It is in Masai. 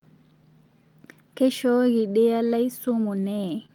Keishooki ldeia lai sumu neye